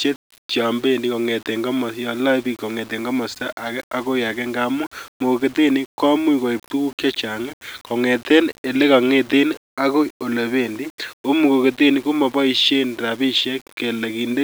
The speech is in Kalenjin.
yon bendi kong'eten komosi yoloe biik kong'eten komosta ake ngamun mkokoteni komuch koip tukuk chechang kong'eten olekong'eten akoi olekowendi ako mkokoteni komoboisien rapishek kele kindeen